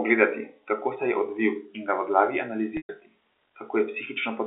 pogledati, kako se je odvil in ga v glavi analizirati, kako je psihično